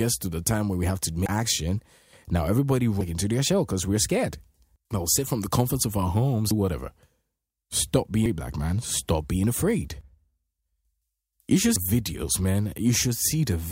gets to the time where we have to make action, now everybody rolls back into their shell because we're scared. Now we'll sit from the comforts of our homes do whatever. Stop being afraid, black man. Stop being afraid. You should videos, man. You should see the